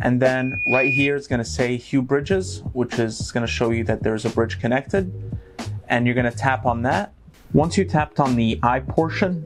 and then right here, it's gonna say Hue Bridges, which is gonna show you that there's a bridge connected. And you're gonna tap on that. Once you tapped on the I portion,